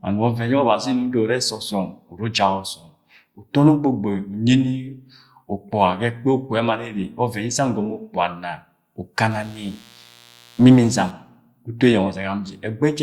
And wa ọvẹn ye ọbazi Ina udod urẹ ọsọm uru ujak ọsọk utọ ni ogbogboi unyi ni ukpuga ga ẹgbẹ ukpuga ẹma ni ere ọvẹn yẹ nsang ngomo ukpuga nna ukana ni mi nmi nzama ga utu eyeng ọzẹng am jẹ ẹgbẹghẹ